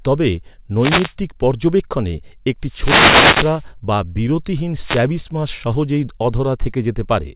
তবে, নৈমিত্তিক পর্যবেক্ষণে, একটি ছোট মাত্রা বা বিরতিহীন স্ট্র্যাবিসমাস সহজেই অধরা থেকে যেতে পারে।